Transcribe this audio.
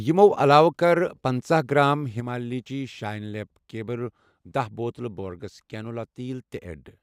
یِمو علاوٕ کَر پنژاہ گرٛام ہِمالیچی شاین لِپ کییر ، داہ بوتلہٕ بورگِس کیٚنولا تیٖل تہِ ایڈ۔